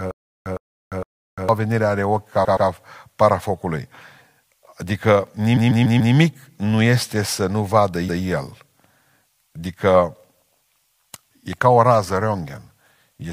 Că venire are ochi ca parafocului. Adică nimic nu este să nu vadă El. Adică e ca o rază Röntgen.